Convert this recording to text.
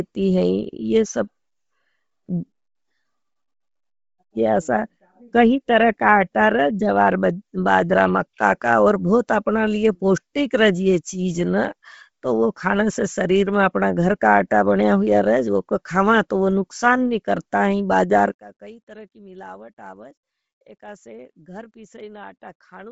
देती हैं। ये सब कई तरका आटा रज। जवार बाजरा मक्का का, और भोत अपना लिए पोष्टिक रज। ये चीज़न, तो वो खाने से सरीर में अपना घर का आटा बने हाँ हुया रज, वो खामा तो वो नुकसान नहीं करता हैं। बाजर का कई तरकी मिलावट आओज, एक आसे घर पिसईना आटा खानु